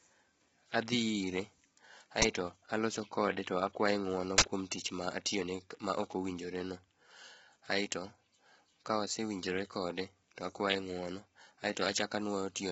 Adhi ire aeto aloso kode to akwaye ng'uono kuom tich ma atioyone maok owinjoreno. Aeto kawasewinjore kode to akwaye ng'uono aeto achaka anuoyo tiyone